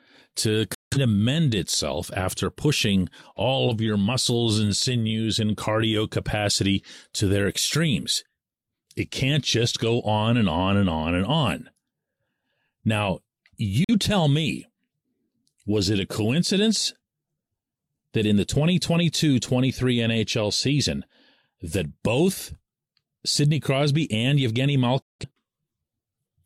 to kind of mend itself after pushing all of your muscles and sinews and cardio capacity to their extremes. It can't just go on and on and on and on. Now, you tell me, was it a coincidence that in the 2022-23 NHL season that both Sidney Crosby and Evgeni Malkin